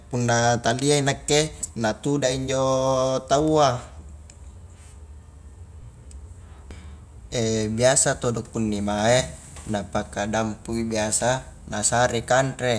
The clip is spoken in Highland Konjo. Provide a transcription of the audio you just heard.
punna talia nakke na tuda injo taua biasa todo kunni mae na pakadampui biasa, nasare kanre,